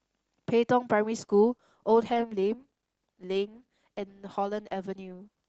Pei Tong Primary School Oldham Lane Lane and Holland Avenue